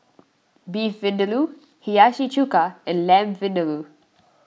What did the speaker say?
Beef Vindaloo Hiyashi Chuka and Lamb Vindaloo